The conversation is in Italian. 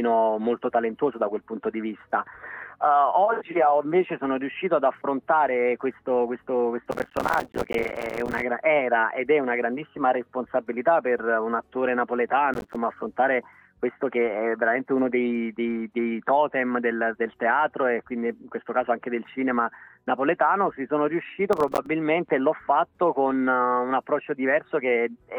bambino molto talentuoso da quel punto di vista. Uh, oggi eh, invece sono riuscito ad affrontare questo, questo, questo personaggio che una, era ed è una grandissima responsabilità per un attore napoletano, insomma affrontare questo che è veramente uno dei, dei, dei totem del, del, teatro e quindi in questo caso anche del cinema napoletano, si sono riuscito probabilmente, l'ho fatto con uh, un approccio diverso che è